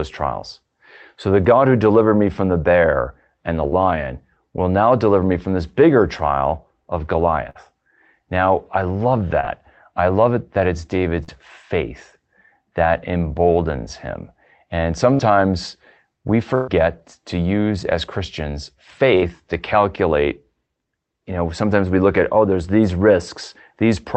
those trials. So the God who delivered me from the bear and the lion will now deliver me from this bigger trial of Goliath. Now, I love that. I love it that it's David's faith that emboldens him. And sometimes we forget to use as Christians faith to calculate. You know, sometimes we look at, oh, there's these risks, these